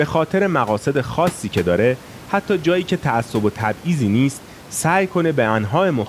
خاطر مقاصد خاصی که داره حتی جایی که تعصب و تبعیضی نیست سعی کنه به انهای